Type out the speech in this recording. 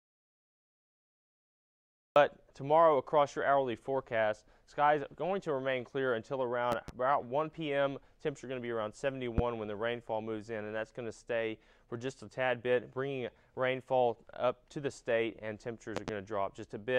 But tomorrow across your hourly forecast, skies going to remain clear until around about 1 p.m. Temperature going to be around 71 when the rainfall moves in, and that's going to stay for just a tad bit, bringing rainfall up to the state, and temperatures are going to drop just a bit.